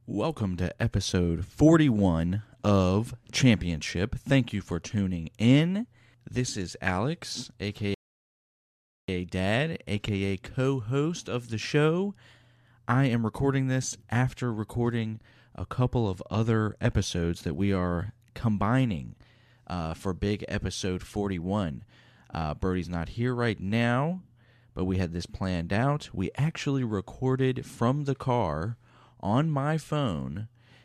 Welcome to episode 41 of Champion Chip. Thank you for tuning in. This is Alex, aka Dad, aka co host of the show. I am recording this after recording a couple of other episodes that we are combining uh, for big episode 41. Uh, Birdie's not here right now, but we had this planned out. We actually recorded from the car on my phone